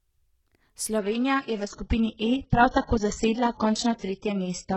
Slovenija je v skupini E prav tako zasedla končno tretje mesto.